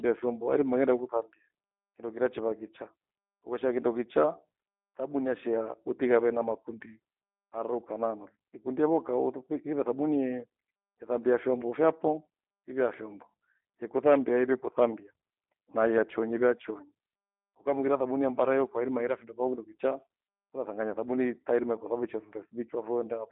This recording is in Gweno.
vyombo wairima ighende kuthambia, kindo kirachi vakicha. Uosha kindo kichaa tabu nesheha utigha vena makundi aru kanana. Ikundie vo kauthu ire thabuni yee ethambia vyombo vyapho ive ya vyombo. Yekusambia iwe kuthambia, na ya choonyi ive ya choonyi. Ukamwingira thabuni mbareyo kwa irima hira findo faulu vichaa ukathanganya thabuni itairima ikuthababisha findo fivichwa viwe ndao,